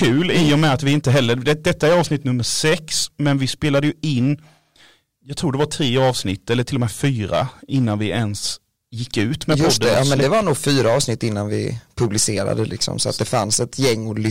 kul mm. i och med att vi inte heller, det, detta är avsnitt nummer sex men vi spelade ju in, jag tror det var tre avsnitt eller till och med fyra innan vi ens gick ut med Just podden. Det, ja, men det var nog fyra avsnitt innan vi publicerade liksom, så att det fanns ett gäng att